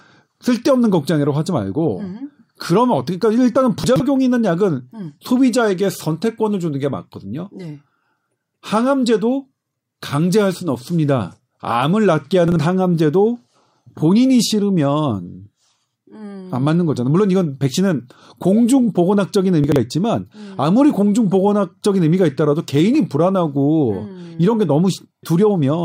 쓸데없는 걱정이라고 하지 말고 음. 그러면 어떻게 그러니까 일단은 부작용이 있는 약은 음. 소비자에게 선택권을 주는 게 맞거든요. 네. 항암제도 강제할 수는 없습니다. 암을 낫게 하는 항암제도 본인이 싫으면 음. 안 맞는 거잖아요. 물론 이건 백신은 공중 보건학적인 의미가 있지만 음. 아무리 공중 보건학적인 의미가 있더라도 개인이 불안하고 음. 이런 게 너무 두려우면